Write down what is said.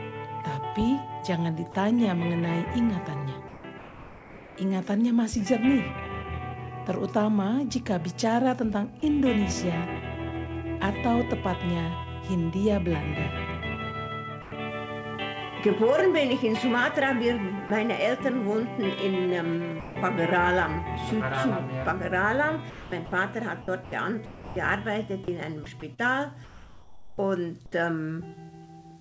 Tapi jangan ditanya mengenai ingatannya. Ingatannya masih jernih, terutama jika bicara tentang Indonesia atau tepatnya Hindia Belanda. Geboren bin ich in Sumatra. Wir, meine Eltern wohnten in ähm, Pagaralam, Süd Pagaralam, Mein Vater hat dort gearbeitet in einem Spital. Und ähm,